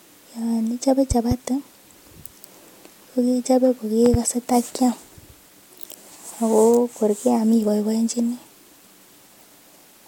yoon ichobe chabati ko kechobe ko kekose takiam ak ko kor keam iboeboenchini